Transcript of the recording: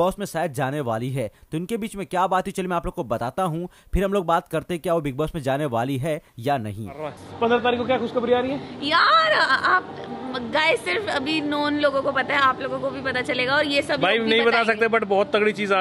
boss में शायद जाने वाली है तो इनके बीच में क्या बात हुई चलिए मैं आप लोग को बताता हूँ फिर हम लोग बात करते क्या वो बिग बॉस में जाने वाली है या नहीं पंद्रह तारीख को क्या खुशखबरी आ रही है यार आप गाय सिर्फ अभी नॉन लोगों को पता है आप लोगों को भी पता चलेगा और ये सब भाई नहीं बता सकते बट बहुत तगड़ी चीज आ